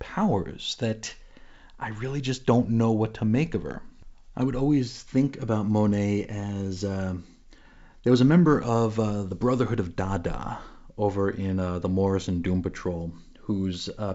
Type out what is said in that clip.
powers that I really just don't know what to make of her. I would always think about Monet as uh, there was a member of uh, the Brotherhood of Dada over in uh, the Morrison Doom Patrol whose uh,